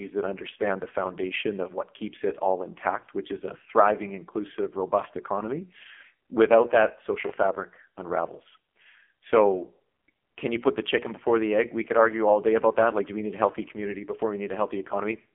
that understand the foundation of what keeps it all intact, which is a thriving, inclusive, robust economy, without that social fabric unravels. So, can you put the chicken before the egg? We could argue all day about that. Like, do we need a healthy community before we need a healthy economy?